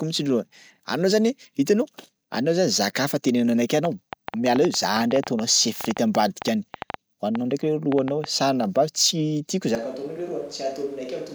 mihitsy leroa. Anao zany hitanao anao zany zaka hafa teneninao anakay anao miala eo za ndray ataonao sifirity ambadika any. Hohaninao ndraiky leroa lohanao, sanabavy tsy tiako zaka ataonao leroa tsy atao aminakay fa to